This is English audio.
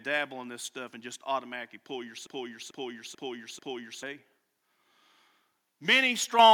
dabble in this stuff and just automatically pull yourself Okay? Many strong